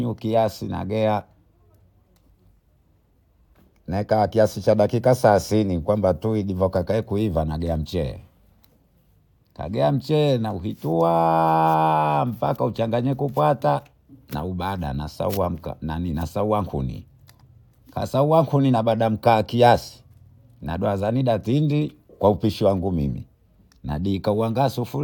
kiasi nagea naweka kiasa cha dakika thelasini kwamba tuwi divaka kuiva nagea mchele nagea mchele naugituwa mbaka uchanganyike ugatwa naubada nasaua kuni nabada mkaa kiasi naduazanida tindi kwa upishiwangu Mimi naudingasa sufuria